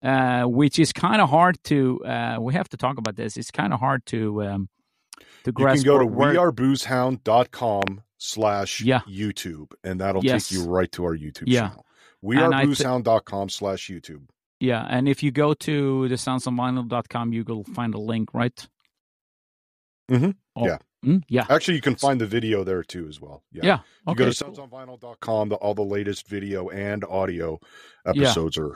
uh, which is kind of hard to. Uh, we have to talk about this. It's kind of hard to um, to grasp. You can go to com slash YouTube, and that'll yes. take you right to our YouTube yeah. channel. dot com slash YouTube. Yeah, and if you go to the com, you will find a link, right? Mm-hmm. Oh. Yeah. Mm, yeah. Actually, you can find the video there too as well. Yeah. yeah. Okay, you go to soundsonvinyl.com, the, all the latest video and audio episodes yeah. are